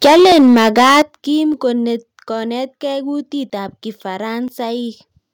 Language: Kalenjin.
Kyalen magaat Kim konetgei kutitab kifaransaik